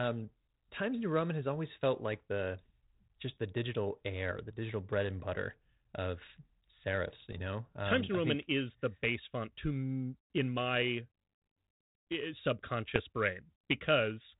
Um, Times New Roman has always felt like the just the digital air, the digital bread and butter of serifs. You know, um, Times New I Roman think, is the base font to in my subconscious brain because